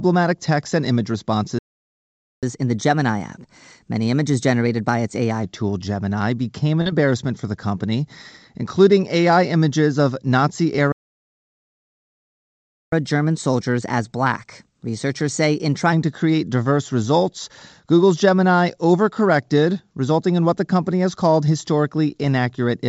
problematic text and image responses in the Gemini app. Many images generated by its AI tool Gemini became an embarrassment for the company, including AI images of Nazi era German soldiers as black. Researchers say in trying to create diverse results, Google's Gemini overcorrected, resulting in what the company has called historically inaccurate